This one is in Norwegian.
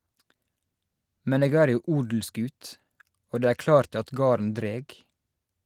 Men eg er jo odelsgut, og det er klart at garden dreg.